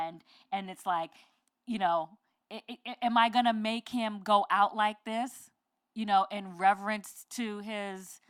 end. And it's like, you know, am I going to make him go out like this, you know, in reverence to his